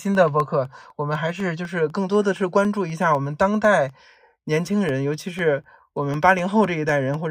新的播客，我们还是就是更多的是关注一下我们当代年轻人，尤其是我们八零后这一代人，或